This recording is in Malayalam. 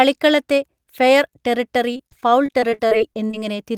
കളിക്കളത്തെ 'ഫെയർ ടെറിട്ടറി', 'ഫൗൾ ടെറിട്ടറി' എന്നിങ്ങനെ